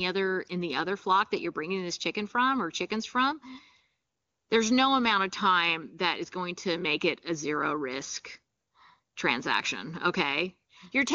other in the other flock that you're bringing this chicken from or chickens from. There's no amount of time that is going to make it a zero risk transaction, okay? You're